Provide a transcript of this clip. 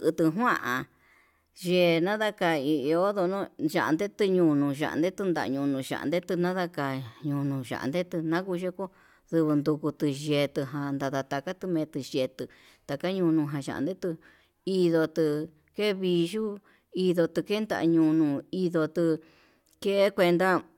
kuan yena ndanaka hí iho ondono yandeti ñuunu yande kuñandu nuyandetu ñanda ka'a ñuñuu chande tuu nakun yukuu ndukutu yetuu, andakato yetuu ndakñunuján yande tuu indotu kevituu hindo tukenda inda ñoño inndotu ke'e kuenta